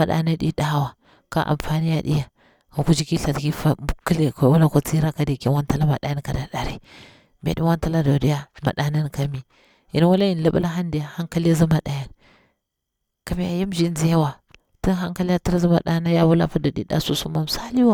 maɗana ɗi ɗawa, ka amfani ya aɗiya, ka kuci ki thata, wala kwada na kwa tsi rakka diya ki mwantala medana kada dori, mi yaɗi mwa ki mwanta lada wadiya madanan mi, ana wala yan libila han diya hankali a tsi madani kamnya ya mzi tsiwa tin hankali a tira tsi madana, ya wula apa ɗaɗi ɗa susu mwa msirliwa